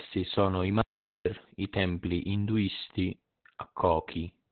sono i Mandir, i templi induisti, a Kochi.